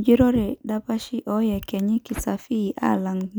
Enjurore:ndapashi o yekenyi kisafii alang